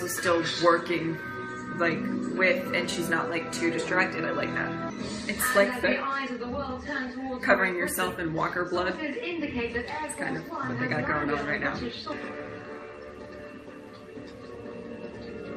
still working like with, and she's not like too distracted. I like that. It's like the covering yourself in walker blood. It's kind of what they got going on right now.